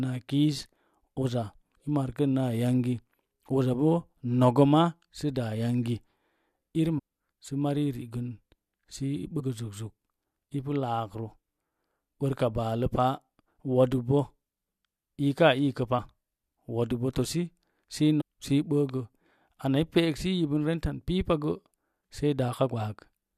na kiiz uza i markən naa yangi uza nogə ma sə daa yangi irinma sə mari rigə səi ɓəgə zuk zuk ipu laakrə ɓərka ballə paa wodubbo iika iikə pa wodəbbə tosi sə i sə i bə anai de'ek sə i yim rentam pipa gə sai áaaka gwaag.